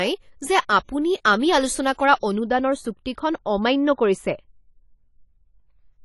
নাই যে আপুনি আমি আলোচনা কৰা অনুদানৰ চুক্তিখন অমান্য কৰিছে।